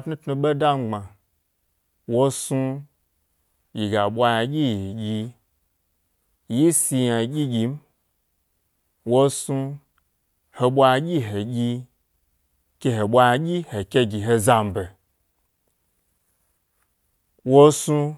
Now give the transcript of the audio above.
tnutnu, wo snu, yiga ɓwa ynaɗyi yi ɗyi, yi si ynaɗyi ɗyim wo snu he ɓwa ynadyi he zhi ke heɓwa ynaɗyi he ke gi he zambe. Wo snu